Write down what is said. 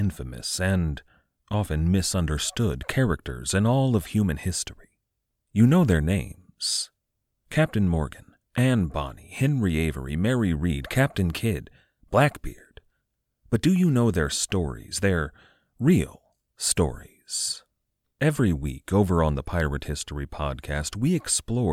infamous and often misunderstood characters in all of human history. You know their names Captain Morgan, Anne Bonny, Henry Avery, Mary Read, Captain Kidd, Blackbeard. But do you know their stories, their real stories? Every week over on the Pirate History podcast, we explore